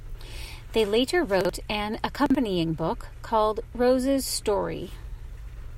They later wrote an accompanying book called "Rose's Story".